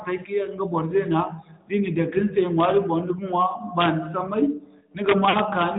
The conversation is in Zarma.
tay kaye ɲga bor zeena di na dake ni se ɲwaari boŋ ni ga ɲwaa baani samay ni ga ma a kaani.